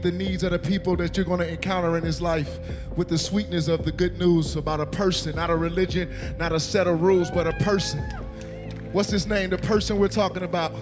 the needs of the people that you're going to encounter in His life with the sweetness of the good news about a person, not a religion, not a set of rules, but a person. What's his name? The person we're talking about